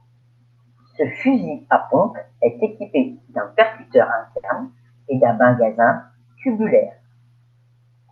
Ce fusil à pompe est équipé d'un percuteur interne et d'un magasin tubulaire.